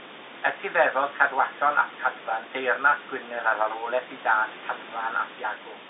Etifeddodd Cadwallon ap Cadfan deyrnas Gwynedd ar farwolaeth ei dad, Cadfan ap Iago.